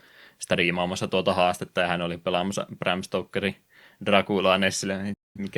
sitä riimaamassa tuota haastetta ja hän oli pelaamassa Bram Stokerin Draculaa Nessille, mikä